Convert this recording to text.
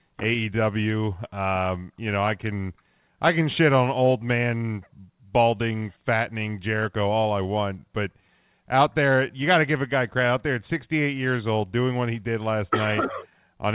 AEW. Um, you know, I can I can shit on old man balding, fattening Jericho all I want, but out there, you got to give a guy credit. Out there at 68 years old, doing what he did last night on